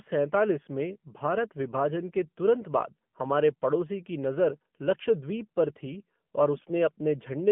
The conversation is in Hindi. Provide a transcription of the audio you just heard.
सैंतालीस में भारत विभाजन के तुरंत बाद हमारे पड़ोसी की नज़र लक्षद्वीप पर थी और उसने अपने झंडे